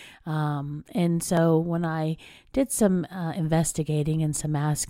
Um, and so when I did some uh, investigating and some asking